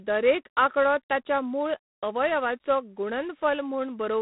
दरेक आंकडो ताच्या मूळ अवयवाचो गुणनफल म्हूण बरोवया.